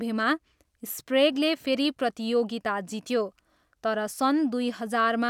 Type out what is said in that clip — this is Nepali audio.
स्प्रेगले फेरि प्रतियोगिता जित्यो तर सन् दुई हजारमा